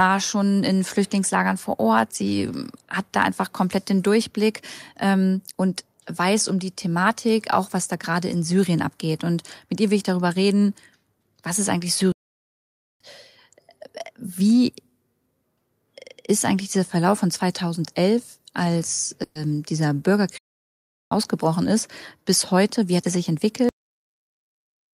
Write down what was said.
war schon in Flüchtlingslagern vor Ort. Sie hat da einfach komplett den Durchblick ähm, und weiß um die Thematik, auch was da gerade in Syrien abgeht. Und mit ihr will ich darüber reden, was ist eigentlich Syrien Wie ist eigentlich dieser Verlauf von 2011, als ähm, dieser Bürgerkrieg ausgebrochen ist, bis heute, wie hat er sich entwickelt,